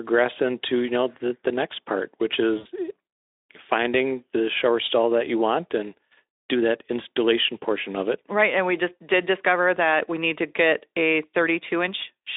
progress into, you know, the, the next part, which is finding the shower stall that you want and do that installation portion of it. Right. And we just did discover that we need to get a 32 inch